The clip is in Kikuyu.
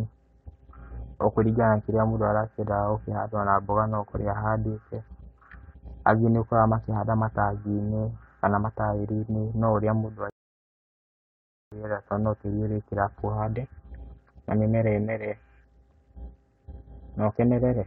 o kũringana na kĩria mũndũ arakienda gũkĩhanda ona mboga no ũkore ahandite, angĩ nĩ ũkoraga makĩhanda matangi-inĩ kana matairi-inĩ no ũria mundũ arienda to no tĩrĩ ũgũikira uhande na mĩmera ĩmere na ũkenerere.